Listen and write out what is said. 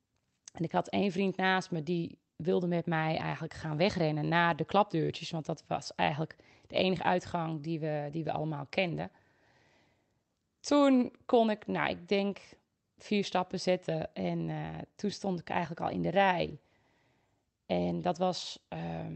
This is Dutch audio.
en ik had één vriend naast me die wilde met mij eigenlijk gaan wegrennen naar de klapdeurtjes. Want dat was eigenlijk de enige uitgang die we, die we allemaal kenden. Toen kon ik, nou, ik denk vier stappen zetten. En eh, toen stond ik eigenlijk al in de rij. En dat was ehm,